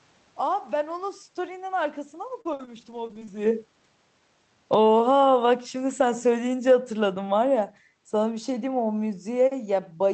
Aa ben onu story'nin arkasına mı koymuştum o müziği? Oha bak şimdi sen söyleyince hatırladım var ya. Sana bir şey diyeyim mi? o müziğe ya